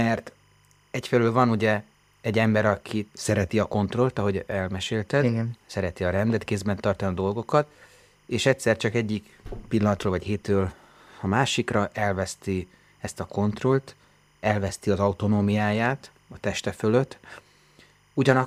mert egyfelől van ugye egy ember, aki szereti a kontrollt, ahogy elmesélted, Igen. szereti a rendet, kézben tartani a dolgokat, és egyszer csak egyik pillanatról vagy hétől a másikra, elveszti ezt a kontrollt, elveszti az autonómiáját a teste fölött, ugyanakkor